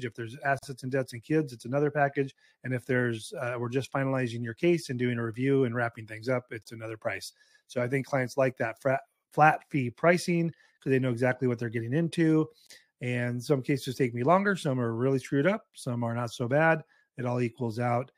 If there's assets and debts and kids, it's another package. And if there's, uh, we're just finalizing your case and doing a review and wrapping things up, it's another price. So I think clients like that flat fee pricing because they know exactly what they're getting into. And some cases take me longer. Some are really screwed up. Some are not so bad. It all equals out